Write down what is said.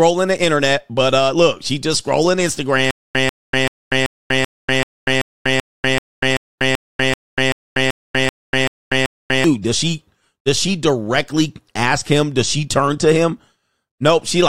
scrolling the internet, but uh look, she just scrolling Instagram, do? Does she does she directly ask him? Does she turn to him? Nope. She